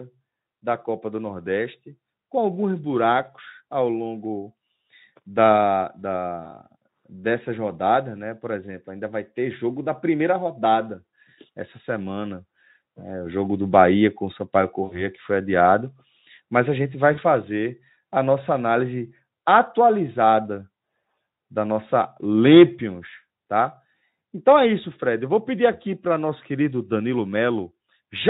da Copa do Nordeste, com alguns buracos ao longo da, da, dessas rodadas, né? Por exemplo, ainda vai ter jogo da primeira rodada essa semana. Né? o jogo do Bahia com o Sampaio Correia, que foi adiado mas a gente vai fazer a nossa análise atualizada da nossa Lepions, tá? Então é isso, Fred. Eu vou pedir aqui para nosso querido Danilo Melo já